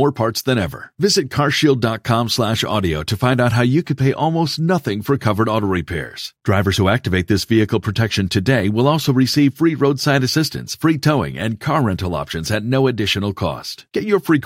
parts than ever. Visit carshield.com/audio to find out how you could pay almost nothing for covered auto repairs. Drivers who activate this vehicle protection today will also receive free roadside assistance, free towing, and car rental options at no additional cost. Get your free